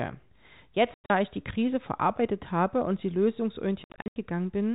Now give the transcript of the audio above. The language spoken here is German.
Jetzt, da ich die Krise verarbeitet habe und sie lösungsorientiert angegangen bin,